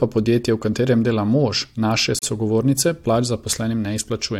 pa podjetje, v katerem dela mož naše sogovornice, plač zaposlenim ne izplačuje.